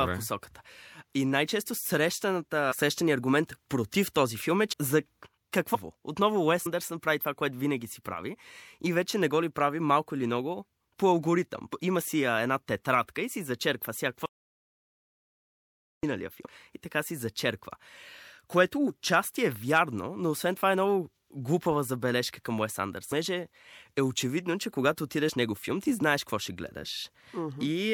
добре. посоката. И най-често срещаната, срещаният аргумент против този филм е, за какво ново? Отново Уес Андерсън прави това, което винаги си прави и вече не го ли прави малко или много по алгоритъм. има си а, една тетрадка и си зачерква сега какво миналия филм. И така си зачерква. Което отчасти е вярно, но освен това е много глупава забележка към Уес Андерсън, понеже е очевидно, че когато отидеш него филм, ти знаеш какво ще гледаш. Uh-huh. И